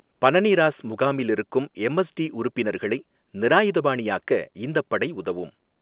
பனனிராஸ் முகாமில் இருக்கும் எம்எஸ்டி உறுப்பினர்களை நிராயுதபாணியாக்க இந்தப் படை உதவும்.